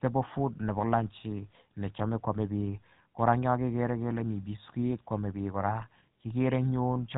stable food nebo lunch nechame koame bik, kora kikere en Yoon kele b biscuits koame bik kora kikere en yu